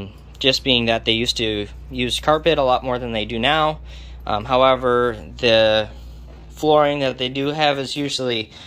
just being that they used to use carpet a lot more than they do now. Um, however, the flooring that they do have is usually,